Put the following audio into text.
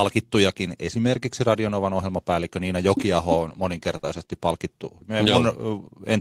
palkittujakin, esimerkiksi Radionovan ohjelmapäällikkö Niina Jokiaho on moninkertaisesti palkittu. Mun